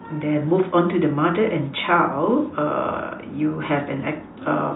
then move on to the mother and child you have an act